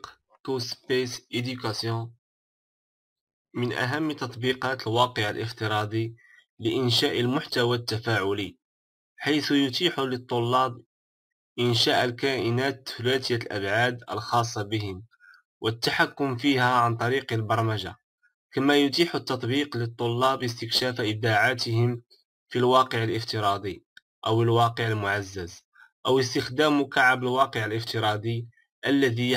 تو سبيس إديوكاسيون من أهم تطبيقات الواقع الافتراضي لإنشاء المحتوى التفاعلي حيث يتيح للطلاب إنشاء الكائنات ثلاثية الأبعاد الخاصة بهم والتحكم فيها عن طريق البرمجة كما يتيح التطبيق للطلاب استكشاف إبداعاتهم في الواقع الافتراضي أو الواقع المعزز أو استخدام مكعب الواقع الافتراضي الذي